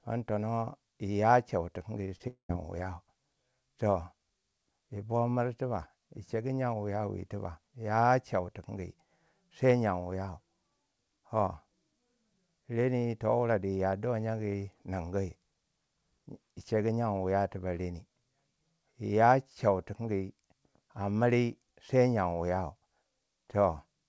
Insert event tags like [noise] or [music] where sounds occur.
don tono yiya chew tikingi sai wiyau. Toh yi bo miri tiba [hesitation] chegu nyen wuyau tiba ya cewi tikingi sai nyen wiyau. toh reni to wure dai yarduwwai nyengu nungu yi chegu nyenwiyau tiba reni iya chew tikingi a miri sai nyen wiyau toh